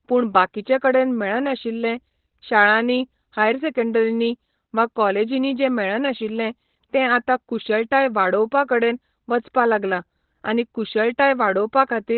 पूण बाकिचें कडेन मेळनाशिल्लें शाळांनी हायर सॅकेंडरिंनी वा कॉलेजिनी जें मेळनाशिल्लें तें आता कुशळटाय वाडोवपा कडेन वचपा लागलां आनी कुशळटाय वाडोवपा खातीर